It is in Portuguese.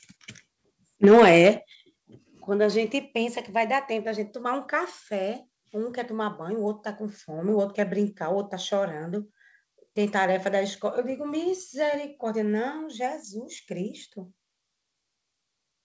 Não é? Quando a gente pensa que vai dar tempo da gente tomar um café, um quer tomar banho, o outro tá com fome, o outro quer brincar, o outro tá chorando. Tem tarefa da escola. Eu digo, misericórdia. Não, Jesus Cristo.